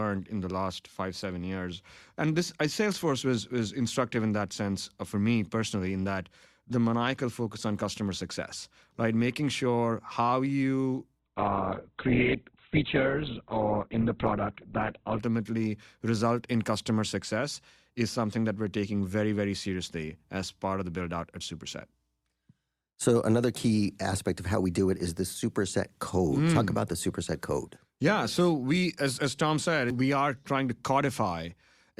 learned in the last five seven years, and this I, uh, Salesforce was was instructive in that sense uh, for me personally, in that the maniacal focus on customer success, right? Making sure how you uh, create features or in the product that ultimately result in customer success is something that we're taking very, very seriously as part of the build out at Superset. So another key aspect of how we do it is the superset code. Mm. Talk about the superset code. Yeah, so we, as, as Tom said, we are trying to codify